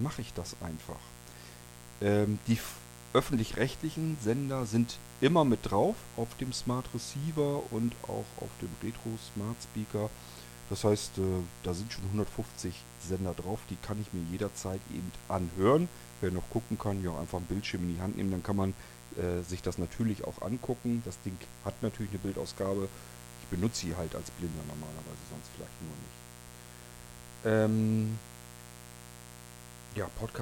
mache ich das einfach. Ähm, die öffentlich-rechtlichen Sender sind immer mit drauf auf dem Smart Receiver und auch auf dem Retro Smart Speaker. Das heißt, äh, da sind schon 150 Sender drauf, die kann ich mir jederzeit eben anhören. Wer noch gucken kann, ja, einfach einen Bildschirm in die Hand nehmen, dann kann man äh, sich das natürlich auch angucken. Das Ding hat natürlich eine Bildausgabe. Ich benutze sie halt als Blinder normalerweise, sonst vielleicht nur nicht. Ähm ja, Podcast